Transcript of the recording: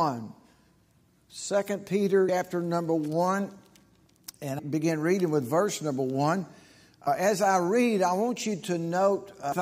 2 Peter chapter number 1, and begin reading with verse number 1. Uh, as I read, I want you to note uh,